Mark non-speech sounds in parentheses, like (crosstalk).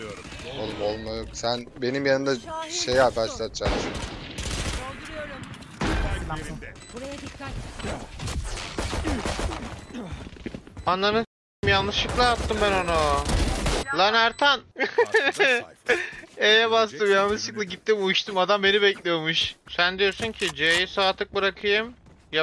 Oğlum olma yok. Sen benim yanımda şey yap Dursun. başlatacaksın. Dolduruyorum. Ananı yanlışlıkla attım ben onu. Lan Ertan. (laughs) E'ye bastım yanlışlıkla gittim uçtum adam beni bekliyormuş. Sen diyorsun ki C'yi sağ tık bırakayım.